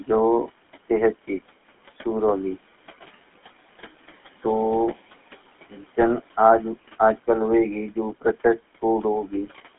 सेहत रोली जान आज कल हुएगी प्रोसेस्ड फ़ूड होगी